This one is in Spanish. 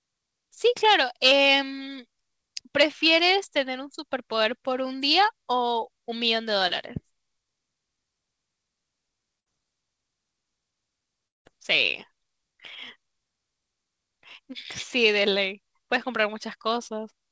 Sí, claro. em, ¿Prefieres tener un superpoder por un día o un millón de dólares? Sí, sí, de ley. Puedes comprar muchas cosas.